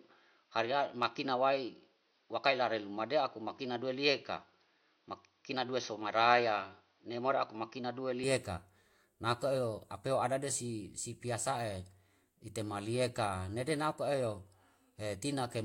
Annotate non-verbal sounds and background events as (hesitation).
hari ha makina wai wakai lare luma de aku made aku makina due liyeke, madina due so maraya, nemaru aku makina due liyeka. Na ke'eo epewa adade si piasa'e ite maliyeka nede nau ke'eo (hesitation) tina